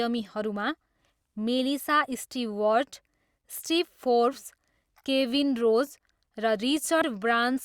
उद्यमीहरूमा Melissa Stewart, Steve Forbes, Kevin Rose, र Richard Branson